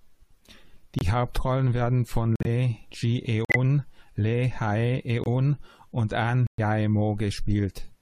Die Hauptrollen werden von Lee Ji-eun, Lee Hae-eun und Ahn Jae-mo gespielt.